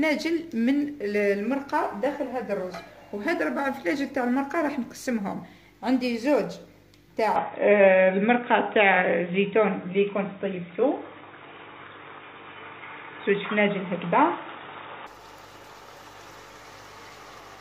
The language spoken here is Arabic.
فناجل من المرقه داخل هذا الروز وهاد ربع فناجل تاع المرقه راح نقسمهم عندي زوج تاع آه، المرقه تاع الزيتون اللي كنت طيبته زوج فناجل هكذا